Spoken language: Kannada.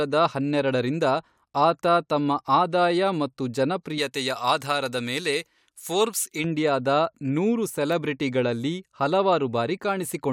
ಹನ್ನೆರಡರಿಂದ, ಆತ ತಮ್ಮ ಆದಾಯ ಮತ್ತು ಜನಪ್ರಿಯತೆಯ ಆಧಾರದ ಮೇಲೆ ಫೋರ್ಬ್ಸ್ ಇಂಡಿಯಾದ ನೂರು ಸೆಲೆಬ್ರಿಟಿಗಳಲ್ಲಿ ಹಲವಾರು ಬಾರಿ